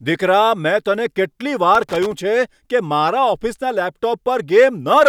દીકરા, મેં તને કેટલી વાર કહ્યું છે કે મારા ઓફિસના લેપટોપ પર ગેમ ન